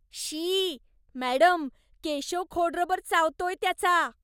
शी! Madam, Keshav खोडरबर चावतोय त्याचा.